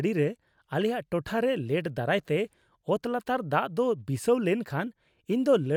ᱡᱟᱹᱲᱤᱨᱮ ᱟᱞᱮᱭᱟᱜ ᱴᱚᱴᱷᱟᱨᱮ ᱞᱮᱴ ᱫᱟᱨᱟᱭᱛᱮ ᱚᱛᱞᱟᱛᱟᱨ ᱫᱟᱜ ᱫᱚ ᱵᱤᱥᱟᱹᱣ ᱞᱮᱱᱠᱷᱟᱱ ᱤᱧᱫᱚ